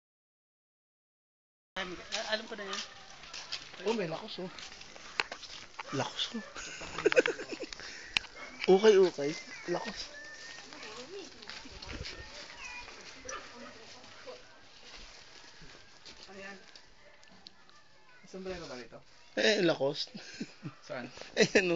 time, al- alam ko na yan. Oh, may lakos oh. Lakos oh. okay, okay. Lakos. Ayan. Isang ba na ba rito? Eh, lakos. Saan? Eh, ano,